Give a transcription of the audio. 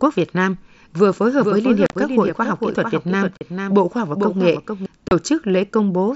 quốc Việt Nam vừa phối hợp với Liên hiệp các hội khoa học kỹ thuật Việt Nam, Bộ Khoa học và Công nghệ tổ chức lễ công bố